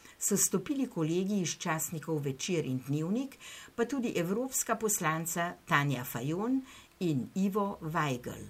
so stopili kolegi iz časnikov Večer in Dnevnik, pa tudi evropska poslanca Tanja Fajon in Ivo Vajgl.